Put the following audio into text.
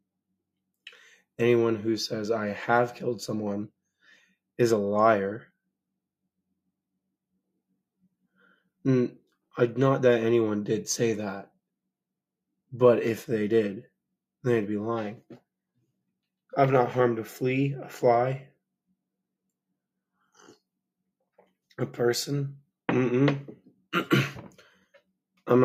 Anyone who says I have killed someone is a liar. And not that anyone did say that. But if they did, they'd be lying. I've not harmed a flea, a fly, a person. Mm-mm. I'm